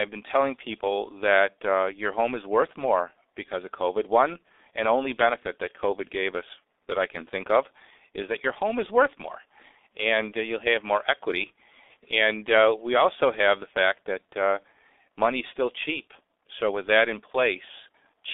I've been telling people that uh, your home is worth more because of COVID. One and only benefit that COVID gave us that I can think of is that your home is worth more and uh, you'll have more equity. And uh, we also have the fact that uh, money's still cheap. So, with that in place,